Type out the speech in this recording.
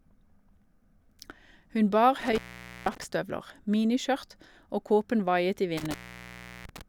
Hun bar lakkstøvler, miniskjørt, og kåpen vaiet i